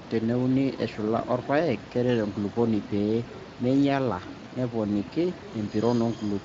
teneuni eshula orpaek keret enkulupuoni pee meinyiala neponiki empiron nkulupuok